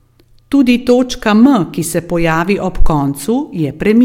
Tudi točka M, ki se pojavi ob koncu, je